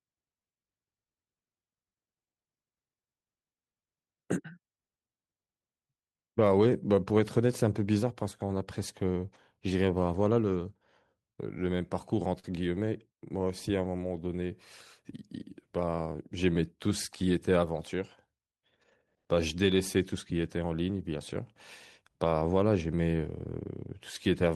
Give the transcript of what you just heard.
Bah ouais, bah pour être honnête, c'est un peu bizarre parce qu'on a presque, je dirais, bah voilà le, le même parcours entre guillemets. Moi aussi, à un moment donné, i- bah, j'aimais tout ce qui était aventure. Bah, je délaissais tout ce qui était en ligne, bien sûr. Bah voilà, j'aimais euh, tout ce qui était